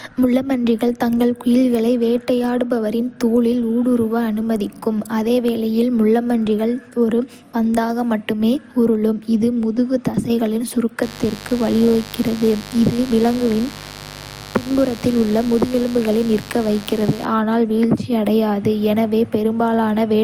முள்ளம்பன்றிகள் தங்கள் குயில்களை வேட்டையாடுபவரின் தோலில் ஊடுருவ அனுமதிக்கும் அதே வேளையில், முள்ளம்பன்றிகள் ஒரு பந்தாக மட்டுமே உருளும். இது முதுகு தசைகளின் சுருக்கத்திற்கு வழிவகுக்கிறது, இது விலங்கின் பின்புறத்தில் உள்ள முதுகெலும்புகளை நிற்க வைக்கிறது, ஆனால் வீழ்ச்சியடையாது. எனவே, பெரும்பாலான